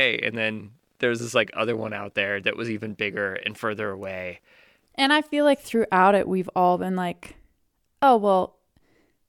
and then there's this like other one out there that was even bigger and further away. And I feel like throughout it, we've all been like, oh well,